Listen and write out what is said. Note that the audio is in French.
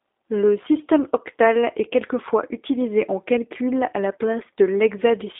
Le système octal est quelquefois utilisé en calcul à la place de l'hexadécimal.